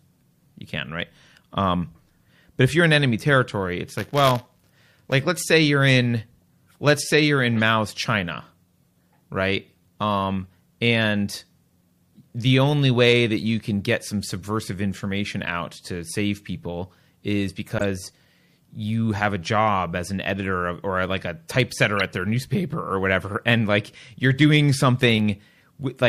you can, right? Um, but if you're in enemy territory, it's like, well, like let's say you're in, let's say you're in Mao's China, right? Um, and the only way that you can get some subversive information out to save people is because you have a job as an editor or like a typesetter at their newspaper or whatever and like you're doing something with